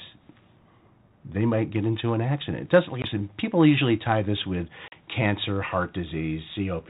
they might get into an accident. It doesn't, like said, people usually tie this with cancer, heart disease, COPD,